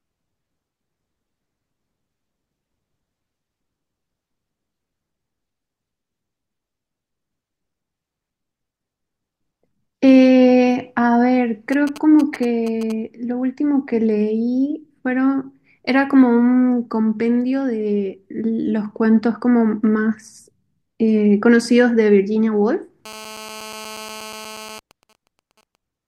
Eh, a ver, creo como que lo último que leí fueron, era como un compendio de los cuentos como más eh, conocidos de Virginia Woolf.